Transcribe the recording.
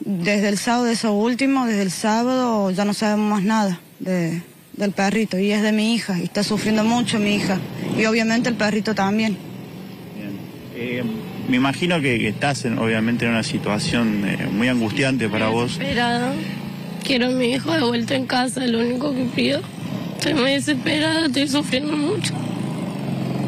desde el sábado, eso último, desde el sábado ya no sabemos más nada del perrito. Y es de mi hija, y está sufriendo mucho mi hija. Y obviamente el perrito también. Bien. Eh, me imagino que, estás en, obviamente en una situación eh, muy angustiante para vos. Quiero a mi hijo de vuelta en casa, lo único que pido. Estoy muy desesperada, estoy sufriendo mucho.